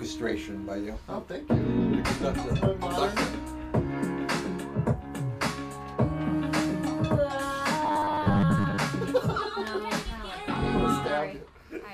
orchestration by you. Oh, thank you.